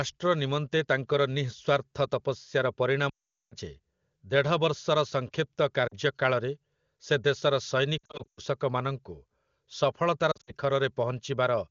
ରାଷ୍ଟ୍ର ନିମନ୍ତେ ତାଙ୍କର ନିଃସ୍ୱାର୍ଥ ତପସ୍ୟାର ପରିଣାମ ଯେ ଦେଢ଼ବର୍ଷର ସଂକ୍ଷିପ୍ତ କାର୍ଯ୍ୟକାଳରେ ସେ ଦେଶର ସୈନିକ ଓ କୃଷକମାନଙ୍କୁ ସଫଳତାର ଶିଖରରେ ପହଞ୍ଚିବାର